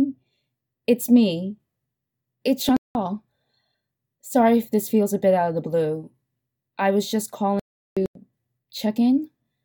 It's me. It's Chantal. Sorry if this feels a bit out of the blue. I was just calling check in.